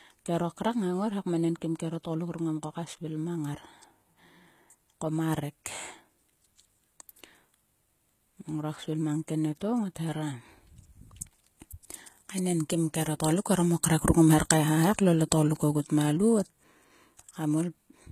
Kero krek ngang ngor he. Kmenenkim kero tgoluk ruk ngoma svil mang ngar ko ma rek. Ngruak svil mang ke nieto ngot hera kaenenkim kero tgoluk ogut ma lot kam ol